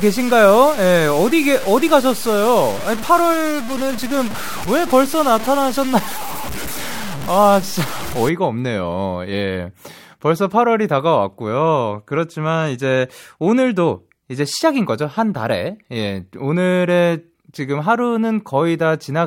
계신가요? 에, 예, 어디, 게, 어디 가셨어요? 아 8월 분은 지금 왜 벌써 나타나셨나요? 아, 진짜 어이가 없네요. 예. 벌써 8월이 다가왔고요. 그렇지만 이제 오늘도 이제 시작인 거죠. 한 달에. 예, 오늘의 지금 하루는 거의 다 지나가고